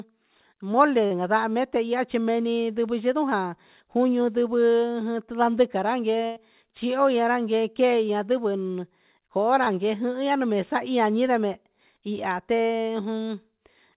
mole ndeya mete ihá chí meni ndevi yendojan juño'onduvuu no ndate karanke chió anranke ké, ña ndeven konra yejun ña nio mexa'a ihá jorenme ihá te'e jun,